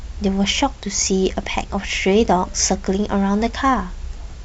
they were shocked to see a pack of stray dogs circling around the car